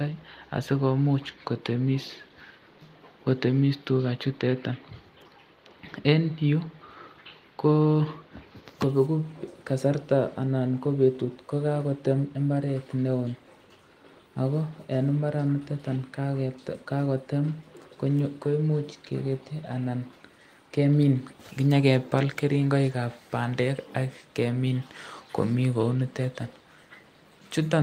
asikomuche kotemis tukachuteta, eng yu ko kobeku kasarta anan ko betut kokakotem imbaret neo, ako eng imbaraniton kaketem koimuch kemin kounitetani.